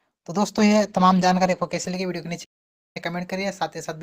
तो दोस्तों ये तमाम जानकारी आपको कैसे लगी वीडियो के नीचे कमेंट करिए साथ ही साथ